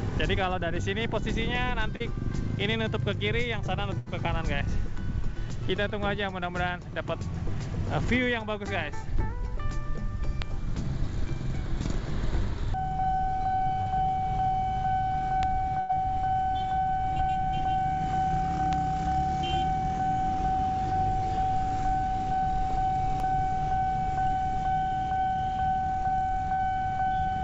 jadi kalau dari sini posisinya nanti ini nutup ke kiri yang sana nutup ke kanan guys kita tunggu aja mudah-mudahan dapat eh, view yang bagus guys